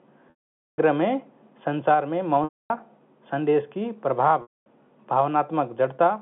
। समग्रमे सञ्चारमे मौनता सन्देशकि प्रभाव, भावनात्मक जडता